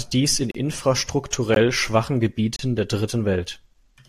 dies in infrastrukturell schwachen Gebieten der Dritten Welt.